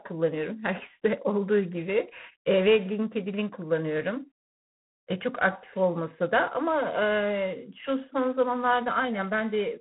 kullanıyorum herkeste olduğu gibi. Ee, ve LinkedIn kullanıyorum. E, çok aktif olmasa da ama e, şu son zamanlarda aynen ben de